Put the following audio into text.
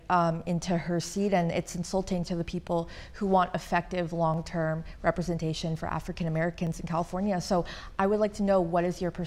um, into her seat, and it's insulting to the people who want effective, long-term representation for African Americans in California. So, I would like to know what is your